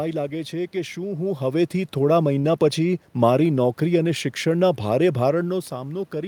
લાગે છે કે શું હું હવેથી થોડા મહિના પછી મારી નોકરી અને શિક્ષણના ભારે ભારણનો સામનો કરી